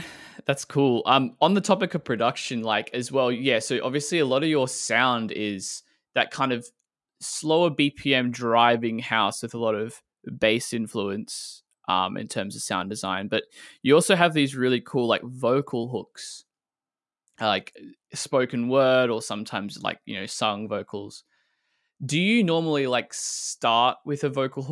That's cool. Um, on the topic of production, like as well, yeah. So obviously, a lot of your sound is that kind of slower BPM driving house with a lot of bass influence um, in terms of sound design. But you also have these really cool like vocal hooks, like spoken word or sometimes like you know sung vocals. Do you normally like start with a vocal hook